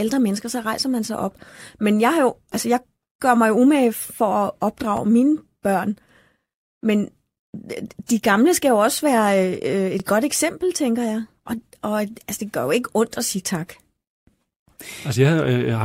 ældre mennesker, så rejser man sig op. Men jeg har jo, altså jeg gør mig jo umage for at opdrage mine børn. Men de gamle skal jo også være øh, et godt eksempel, tænker jeg. Og, og altså, det gør jo ikke ondt at sige tak. Altså, jeg har, jeg har